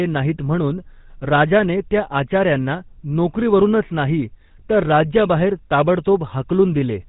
नाहीत म्हणून राजाने त्या आचार्यांना नोकरीवरूनच नाही तर राज्याबाहेर ताबडतोब हाकलून दिले.